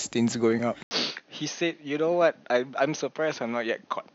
things going up he said you know what I'm I'm surprised I'm not yet caught